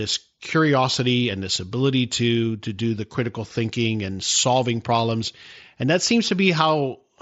this curiosity and this ability to to do the critical thinking and solving problems and that seems to be how